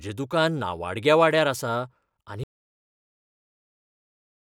म्हजें दुकान नावाडग्या वाड्यार आसा आनी